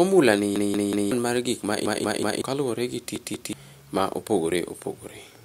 "Fomula ni nyiso kwan mar gik ma itiyogo kaluwore gi tich ma opogore opogore."